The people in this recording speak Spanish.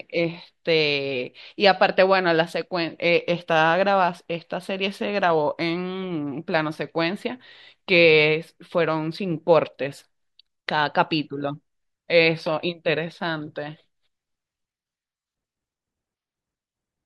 Este, y aparte, bueno, la secuen eh, esta, graba- esta serie se grabó en plano secuencia, que es- fueron sin cortes cada capítulo. Eso, interesante.